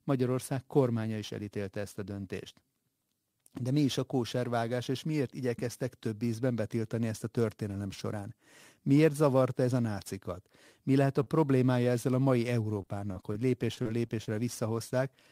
Magyarország kormánya is elítélte ezt a döntést. De mi is a kóservágás, és miért igyekeztek több ízben betiltani ezt a történelem során? Miért zavarta ez a nácikat? Mi lehet a problémája ezzel a mai Európának, hogy lépésről lépésre visszahozták